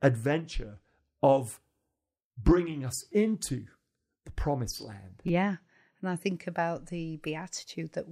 adventure of bringing us into the promised land. Yeah. And I think about the beatitude that